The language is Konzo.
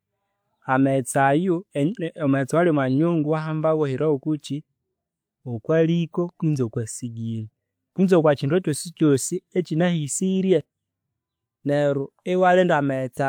amaghetse ayo, amaghetse awali omwa nyungu iwahmabo iwahirawa omukyi, okwaliko kwinzi okwa sigiri. Kwinzi okwa kwinzi okwa kindu kyosikyosi ekine hisirye. Neryo iwalinda amaghetse